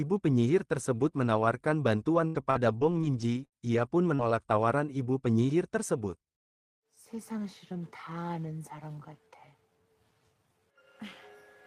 ibu penyihir tersebut menawarkan bantuan kepada Bong Minji, ia pun menolak tawaran ibu penyihir tersebut.